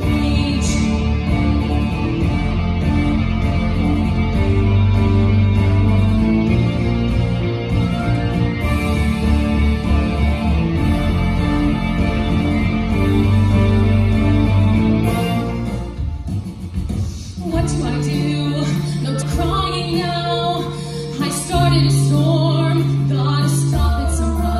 Ele sou.